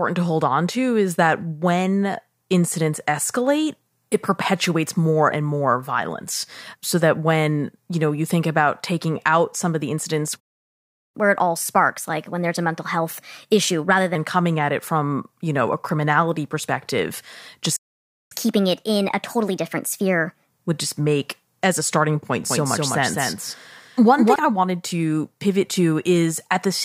to hold on to is that when incidents escalate, it perpetuates more and more violence so that when you know you think about taking out some of the incidents where it all sparks like when there's a mental health issue rather than coming at it from you know a criminality perspective just keeping it in a totally different sphere would just make as a starting point so much sense one thing I wanted to pivot to is at the